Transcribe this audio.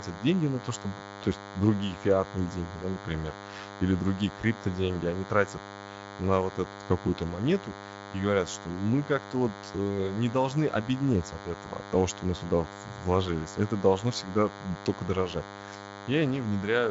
деньги на то, чтобы, то есть другие фиатные деньги, да, например, или другие криптоденьги, они тратят на вот эту какую-то монету и говорят, что мы как-то вот э, не должны обеднеть от этого, от того, что мы сюда вложились. Это должно всегда только дорожать. И они внедряют